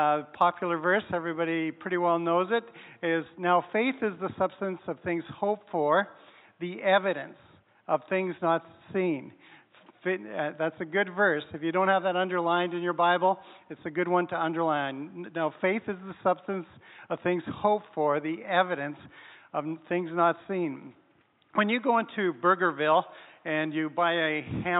uh, popular verse, everybody pretty well knows it, is now faith is the substance of things hoped for, the evidence of things not seen. Uh, that's a good verse. If you don't have that underlined in your Bible, it's a good one to underline. Now, faith is the substance of things hoped for, the evidence of things not seen. When you go into Burgerville and you buy a